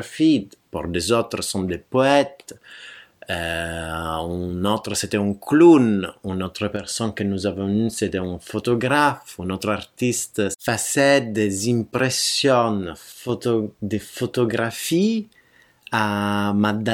chorégraphie. Pour des autres, sont des poètes. Euh, un autre, c'était un clown. Une autre personne que nous avons eue, c'était un photographe. Un autre artiste faisait des impressions photo, des photographies à Madame